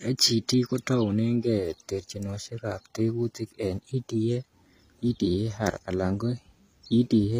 HED kotounengei terchinosiekab tekutik en EDA, EDAR, alan